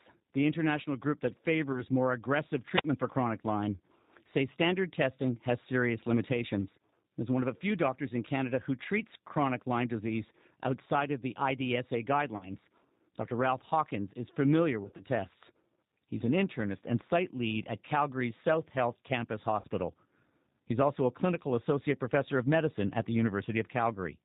the international group that favors more aggressive treatment for chronic Lyme, say standard testing has serious limitations. As one of a few doctors in Canada who treats chronic Lyme disease outside of the IDSA guidelines, Dr. Ralph Hawkins is familiar with the tests. He's an internist and site lead at Calgary's South Health Campus Hospital. He's also a clinical associate professor of medicine at the University of Calgary.